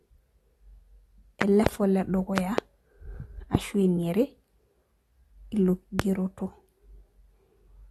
elefol edukaya ashuu eniare ilokigeroto,